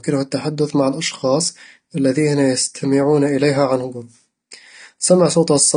يمكنها التحدث مع الأشخاص الذين يستمعون إليها عن قرب. سمع صوتها الصبي